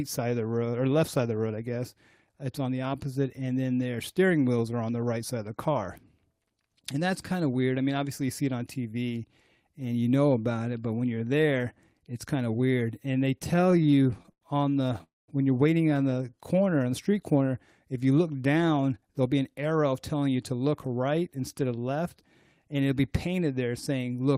side of the road or left side of the road, I guess. It's on the opposite, and then their steering wheels are on the right side of the car. And that's kind of weird. I mean, obviously, you see it on TV and you know about it, but when you're there, it's kind of weird. And they tell you on the when you're waiting on the corner, on the street corner, if you look down, there'll be an arrow telling you to look right instead of left, and it'll be painted there saying look